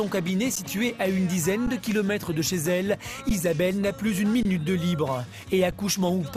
cabinet situé à une dizaine de kilomètres de chez elle, Isabelle n'a plus une minute de libre. Et accouchement ou pas,